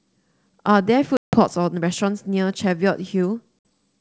are there food courts or restaurants near Cheviot Hill